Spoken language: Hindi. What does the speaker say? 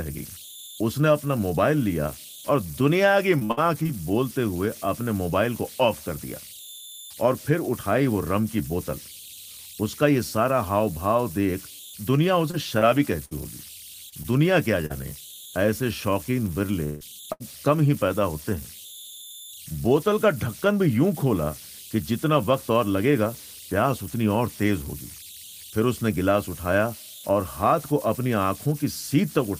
रहेगी उसने अपना मोबाइल लिया और दुनिया की मां की बोलते हुए अपने मोबाइल को ऑफ कर दिया और फिर उठाई वो रम की बोतल उसका ये सारा हाव भाव देख दुनिया उसे शराबी कहती होगी दुनिया क्या जाने ऐसे शौकीन विरले अब कम ही पैदा होते हैं बोतल का ढक्कन भी यूं खोला कि जितना वक्त और लगेगा प्यास उतनी और तेज होगी फिर उसने गिलास उठाया और हाथ को अपनी आंखों की सीत तक